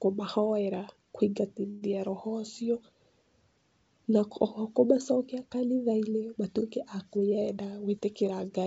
kũmahoera, kũingatithia roho ũcio, na o ho kũmacokia kanitha-inĩ, matuĩke a kwĩenda, gwĩtĩkĩra Ngai,